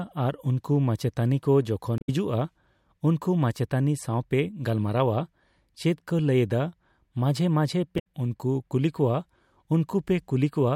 ᱾ ᱟᱨ ᱩᱱᱠᱩ ᱢᱟᱪᱮᱛᱟᱱᱤ ᱠᱚ ᱡᱚᱠᱷᱚᱱ ᱦᱤᱡᱩᱜᱼᱟ, ᱩᱱᱠᱩ ᱢᱟᱪᱮᱛᱟᱱᱤ ᱥᱟᱣᱯᱮ ᱜᱟᱞᱢᱟᱨᱟᱣᱟ, ᱪᱮᱫ ᱠᱚ ᱞᱟᱹᱭᱮᱫᱟ, ᱢᱟᱡᱷᱮᱼ ᱢᱟᱡᱷᱮ ᱩᱱᱠᱩ ᱠᱩᱞᱤ ᱠᱚᱣᱟ, ᱩᱱᱠᱩ ᱯᱮ ᱠᱩᱞᱤ ᱠᱚᱣᱟ